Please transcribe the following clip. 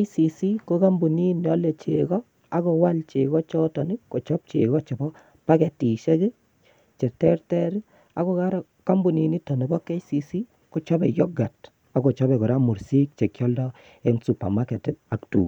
KCC ko kompunit neole chego ak kowal chego choton kochop chego chepo paketishek cheterter ako koraa kompuniniton nibo KCC kochope yoghurt akochope koraa mursik chegiolto en supermarket ak